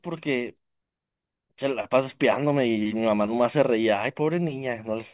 porque se la pasa espiándome y mi mamá nomás se reía. Ay, pobre niña, ¿no?